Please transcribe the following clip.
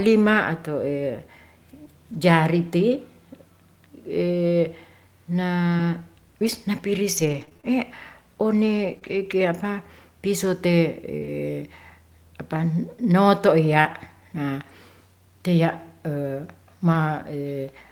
lima ato jari te na wis napirise, one piso te notok ya' te ya'